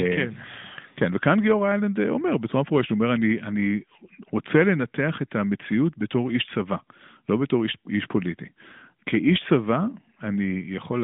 אה, כן. כן, וכאן גיאור איילנד אה, אומר בצורה מפורשת, הוא אומר, אני, אני רוצה לנתח את המציאות בתור איש צבא, לא בתור איש, איש פוליטי. כאיש צבא, אני יכול